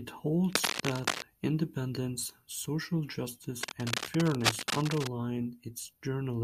It holds that "independence, social justice and fairness" underlie its journalism.